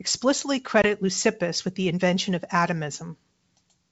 explicitly credit Leucippus with the invention of Atomism.